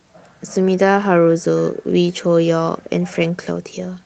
Sumida Haruzo Wee Cho Yaw and Frank Cloutier